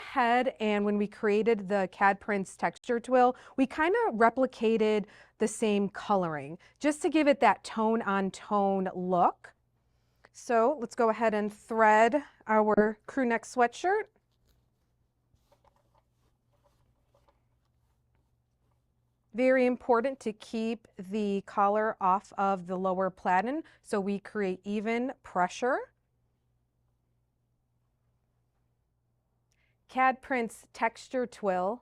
ahead and when we created the CAD-PRINTZ texture twill, we kind of replicated the same coloring just to give it that tone on tone look. So let's go ahead and thread our crew neck sweatshirt. Very important to keep the collar off of the lower platen so we create even pressure. CAD-PRINTZ texture twill